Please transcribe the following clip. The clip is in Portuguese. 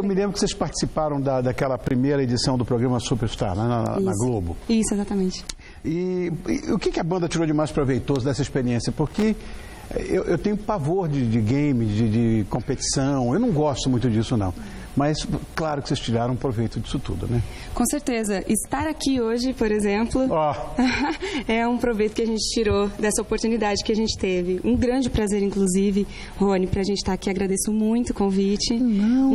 me lembro que vocês participaram da, daquela primeira edição do programa Superstar, né, na, na Globo. Isso, exatamente. E, e, o que, que a banda tirou de mais proveitoso dessa experiência? Porque eu, eu tenho pavor de, de game, de, de competição, eu não gosto muito disso, não. Mas claro que vocês tiraram proveito disso tudo, né? Com certeza. Estar aqui hoje, por exemplo, oh. é um proveito que a gente tirou dessa oportunidade que a gente teve. Um grande prazer, inclusive, Rony, para a gente estar aqui. Agradeço muito o convite. Não.